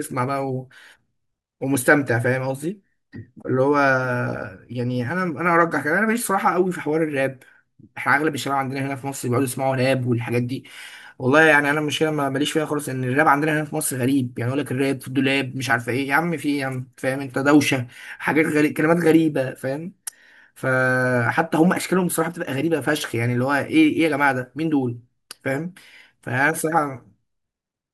بتسمع بقى و... ومستمتع فاهم قصدي اللي هو يعني انا انا ارجح كده انا ماليش صراحه قوي في حوار الراب احنا اغلب الشباب عندنا هنا في مصر بيقعدوا يسمعوا راب والحاجات دي والله يعني انا مش ما ماليش فيها خالص ان الراب عندنا هنا في مصر غريب يعني يقول لك الراب في الدولاب مش عارفه ايه يا عم في ايه يا عم فاهم انت دوشه حاجات غريب كلمات غريبه فاهم فحتى هم اشكالهم الصراحه بتبقى غريبه فشخ يعني اللي هو ايه ايه يا جماعه ده مين دول فاهم فانا الصراحه